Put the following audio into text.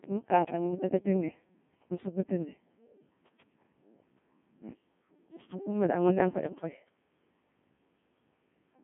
mu kanra ghi ni, mu dackatighi, mu suckbutini. Nsuckbuma dan ghune dan nféé di nfuye.